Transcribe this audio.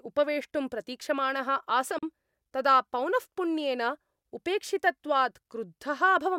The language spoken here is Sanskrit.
उपवेष्टुं प्रतीक्षमाणः आसम् तदा पौनःपुन्येन उपेक्षितत्वात् क्रुद्धः अभवम्।